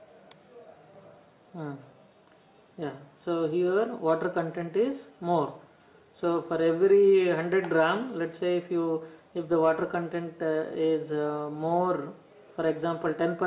Hmm yeah so here water content is more so for every 100 gram let's say if you if the water content uh, is uh, more for example 10%